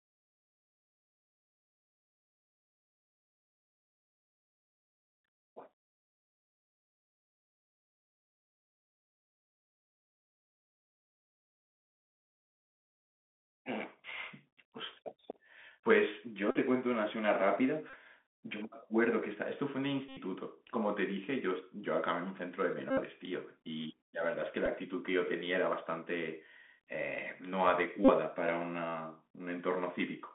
Ostras. Pues yo te cuento una así, una rápida. Yo me acuerdo que esta- esto fue en el instituto. Como te dije, yo, yo acabé en un centro de menores, tío. Y la verdad es que la actitud que yo tenía era bastante eh, no adecuada para una- un entorno cívico.